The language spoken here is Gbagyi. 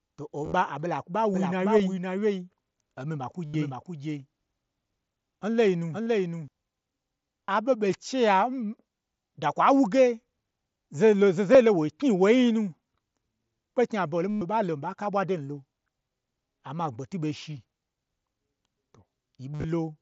To oɓa aɓo to akwu ɓa wui n na wyei, omii makwu gye n loinu, a ɓo ɓei che ya da kwa wuge zeye lo, zaho zahoyi lo wo knyi n wonyii nu, kpeknyi aɓo ho lo n to ɓo ɓalon, mi ɓo ɓa ka ɓwa do nu lo, amma gbetwu ɓei shi, yi, ɓo lo